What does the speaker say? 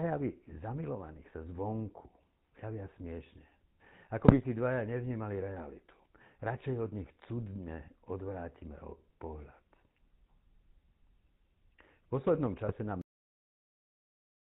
Prejavy zamilovaných sa zvonku javia smiešne. Ako by tí dvaja nevnímali realitu. Radšej od nich cudne odvrátime pohľad poslednom čase nám